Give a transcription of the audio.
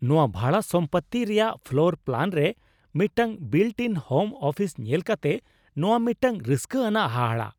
ᱱᱚᱶᱟ ᱵᱷᱟᱲᱟ ᱥᱚᱢᱯᱚᱛᱛᱤ ᱨᱮᱭᱟᱜ ᱯᱷᱞᱳᱨ ᱯᱞᱟᱱ ᱨᱮ ᱢᱤᱫᱴᱟᱝ ᱵᱤᱞᱴᱼᱤᱱ ᱦᱳᱢ ᱚᱯᱷᱤᱥ ᱧᱮᱞ ᱠᱟᱛᱮ ᱱᱚᱶᱟ ᱢᱤᱫᱴᱟᱝ ᱨᱟᱹᱥᱠᱟᱹ ᱟᱱᱟᱜ ᱦᱟᱦᱟᱲᱟᱜ ᱾